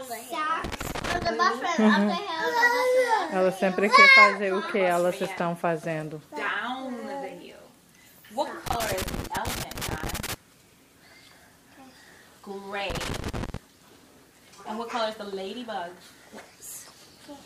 Ela sempre quer fazer o que elas estão fazendo. What color is the elephant, Nan? Gray. And what color is the ladybug?